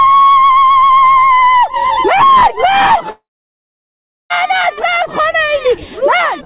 مرگ بر لعنت بر من